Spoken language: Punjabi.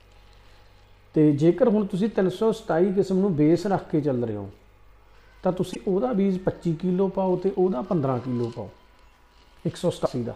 ਤੇ ਜੇਕਰ ਹੁਣ ਤੁਸੀਂ 327 ਕਿਸਮ ਨੂੰ ਬੇਸ ਰੱਖ ਕੇ ਚੱਲ ਰਹੇ ਹੋ ਤਾਂ ਤੁਸੀਂ ਉਹਦਾ ਬੀਜ 25 ਕਿਲੋ ਪਾਓ ਤੇ ਉਹਦਾ 15 ਕਿਲੋ ਪਾਓ 187 ਦਾ